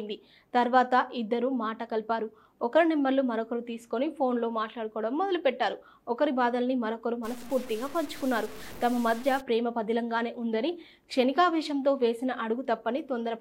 తర్వాత ఇద్దరు మాట కలిపారు ఒకరి నెంబర్లు మరొకరు తీసుకొని ఫోన్లో మాట్లాడుకోవడం మొదలుపెట్టారు ఒకరి బాధల్ని మరొకరు మనస్ఫూర్తిగా పంచుకున్నారు తమ మధ్య ప్రేమ పదిలంగానే ఉందని క్షణికావేశంతో వేసిన అడుగు తప్పని